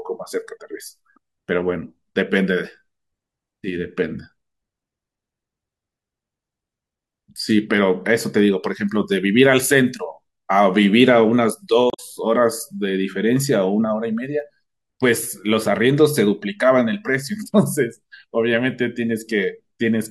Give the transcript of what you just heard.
poco más cerca tal vez. Pero bueno, depende, de, sí, depende. Sí, pero eso te digo, por ejemplo, de vivir al centro a vivir a unas dos horas de diferencia o una hora y media, pues los arriendos se duplicaban el precio. Entonces, obviamente tienes que, tienes